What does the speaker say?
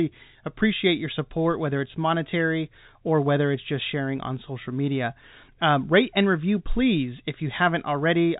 appreciate your support, whether it's monetary or whether it's just sharing on social media. Um, rate and review, please. If you haven't already,